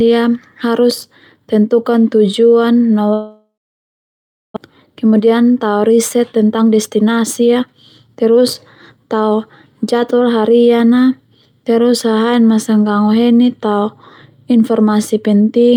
ndia harus tentukan tujuan no kemudian tao riset tentang destinasi a terus tao jadwal harian a terus haen masango heni tao informasi penting